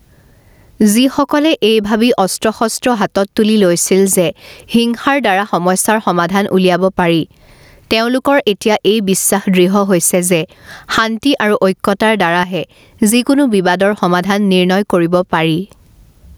যিসকলে এই ভাবি অস্ত্ৰ শস্ত্ৰ হাতত তুলি লৈছিল যে হিংসাৰ দ্বাৰা সমস্যাৰ সমাধান উলিয়াব পাৰি, তেওঁলোকৰ এতিয়া এই বিশ্বাস দৃঢ় হৈছে যে শান্তি আৰু ঐক্যতাৰ দ্বাৰাহে যিকোনো বিবাদৰ সমাধান নিৰ্ণয় কৰিব পাৰি।